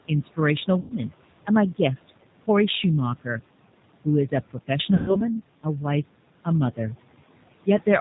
Inspirational Women and my guest, Corey Schumacher, who is a professional woman, a wife, a mother. Yet there